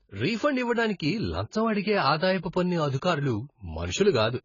Refund ఇవ్వడానికి లంచం అడిగే ఆదాయపు పన్ను అధికారులు మనుషులు కాదు.